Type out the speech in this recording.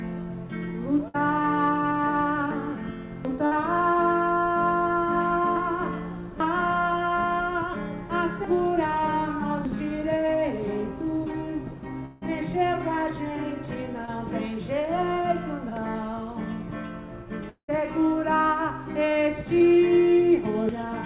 lutar. gente não tem jeito não. Segura este rojão.